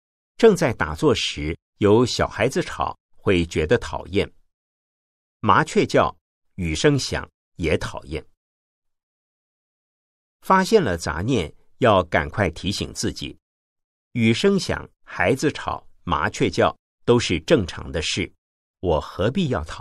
正在打坐时，有小孩子吵，会觉得讨厌；麻雀叫、雨声响也讨厌。发现了杂念，要赶快提醒自己：雨声响、孩子吵、麻雀叫，都是正常的事，我何必要讨